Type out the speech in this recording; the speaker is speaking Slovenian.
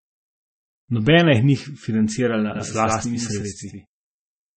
Nobena jih ni financirala z lastnimi sredstvi.